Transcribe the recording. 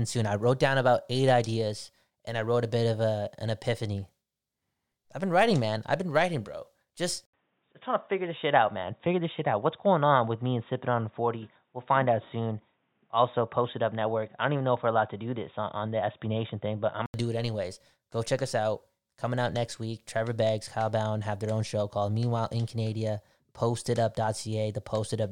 soon. I wrote down about eight ideas and I wrote a bit of a, an epiphany. I've been writing, man. I've been writing, bro. Just, just trying to figure this shit out, man. Figure this shit out. What's going on with me and sipping on 40? We'll find out soon. Also, Posted Up Network. I don't even know if we're allowed to do this on, on the SB Nation thing, but I'm going to do it anyways. Go check us out. Coming out next week, Trevor Beggs, Kyle Bound have their own show called Meanwhile in Canada, up.ca, the Posted Up